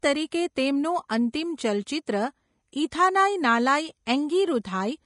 તરીકે તેમનું અંતિમ ચલચિત્ર ઇથાનાઈ નાલાઈ એંગિરુથાઈ